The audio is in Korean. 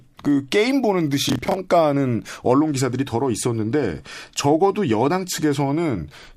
그 게임 보는 듯이 평가하는 언론 기사들이 더러 있었는데 적어도 여당 측에서는